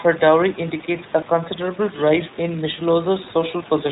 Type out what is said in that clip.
her dowry indicates a considerable rise in Michelozzo's social position.